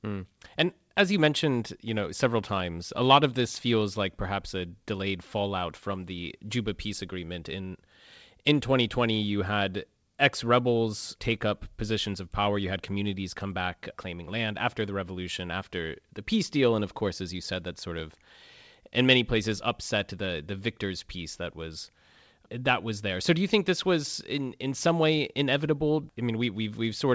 Mm. And as you mentioned, you know, several times, a lot of this feels like perhaps a delayed fallout from the Juba peace agreement in in 2020 you had ex-rebels take up positions of power, you had communities come back claiming land after the revolution, after the peace deal and of course as you said that sort of in many places upset the the victors peace that was that was there. So do you think this was in in some way inevitable? I mean, we we've we've sort